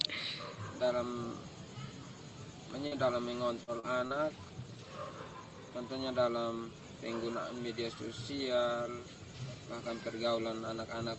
dalam dalam mengontrol anak contohnya dalam penggunaan media sosial bahkan pergaulan anak-anak